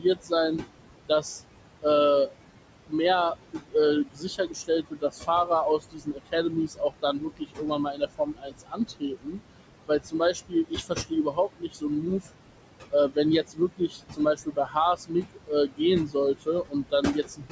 sein, dass äh, mehr äh, sichergestellt wird, dass Fahrer aus diesen Academies auch dann wirklich irgendwann mal in der Formel 1 antreten. Weil zum Beispiel, ich verstehe überhaupt nicht so einen Move, äh, wenn jetzt wirklich zum Beispiel bei Haas Mick äh, gehen sollte und dann jetzt ein